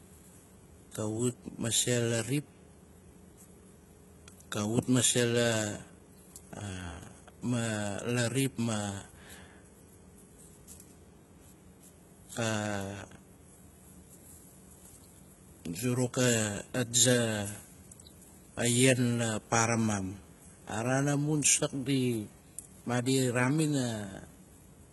Ka wat masei la rip, ka wat masei ma la rip ma ka zuruk a za yan la para mam. A raan amun sak, di madi raamin